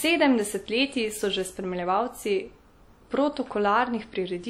Sedem desetletij so že spremljevalci protokolarnih